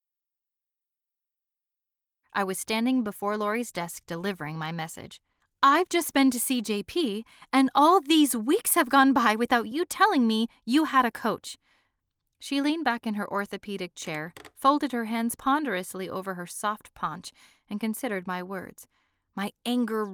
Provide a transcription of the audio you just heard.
I was standing before Lori's desk delivering my message. I've just been to see JP, and all these weeks have gone by without you telling me you had a coach. She leaned back in her orthopedic chair, folded her hands ponderously over her soft paunch, and considered my words. My anger